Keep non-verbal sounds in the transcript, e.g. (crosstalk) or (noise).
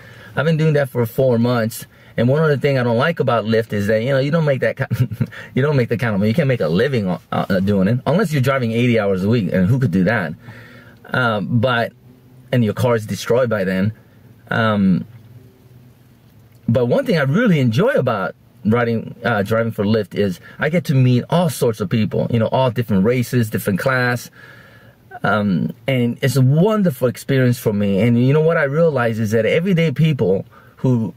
I've been doing that for four months. And one other thing I don't like about Lyft is that you know you don't make that (laughs) you don't make the kind of money. You can't make a living uh, uh, doing it unless you're driving 80 hours a week, and who could do that? Um, but and your car is destroyed by then. Um, but one thing I really enjoy about riding, uh, driving for Lyft is I get to meet all sorts of people, you know, all different races, different class. Um, and it's a wonderful experience for me. And you know what I realize is that everyday people who,